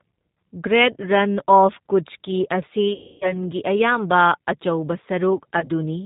Great run of ꯀꯨꯠꯆꯀꯤ ꯑꯁꯤ ꯔꯟꯒꯤ ꯑꯌꯥꯝꯕ ꯑꯆꯧꯕ ꯁꯔꯨꯛ ꯑꯗꯨꯅꯤ꯫